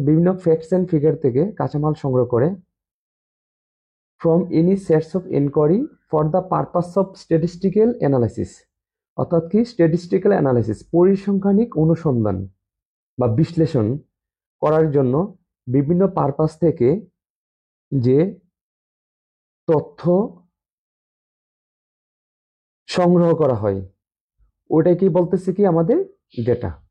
বিভিন্ন facts and figure থেকে কাঁচামাল সংগ্রহ করে from any sets of enquiry for the purpose of statistical analysis অর্থাৎ কি স্ট্যাটিস্টিক্যাল অ্যানালাইসিস পরিসংখ্যানিক অনুসন্ধান বা বিশ্লেষণ করার জন্য বিভিন্ন পারপাস থেকে যে তথ্য সংগ্রহ করা হয় ওটাই কি বলতেছে কি আমাদের ডেটা